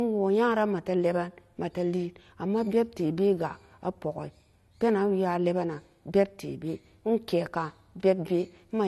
woo nya ma ma te leben a tee lee amma beb tebega pennan wee a leben nan beb tee bee e pee kan beb tebe e ma